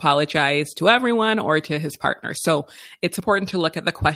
apologize to everyone or to his partner. So it's important to look at the questions